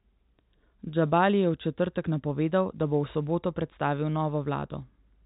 Džabali je v četrtek napovedal, da bo v soboto predstavil novo vlado.